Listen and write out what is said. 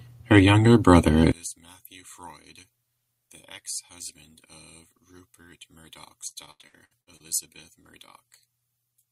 Her younger brother is Matthew Freud, the ex-husband of Rupert Murdoch's daughter Elisabeth Murdoch.